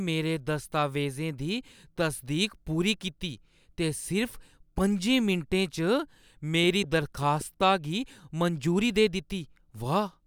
मेरे दस्तावेजें दी तसदीक पूरी कीती ते सिर्फ पं'जे मिंटें च मेरी दरखास्ता गी मंजूरी देई दित्ती, वाह् !